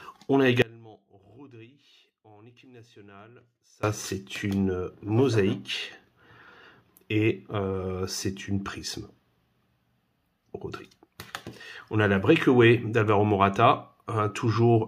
On a également Ça, c'est une mosaïque et euh, c'est une prisme. Rodri. On a la breakaway d'Alvaro Morata, hein, toujours